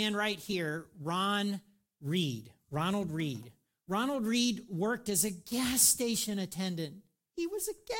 man right here, Ron Read, Ronald Read. Ronald Read worked as a gas station attendant. He was a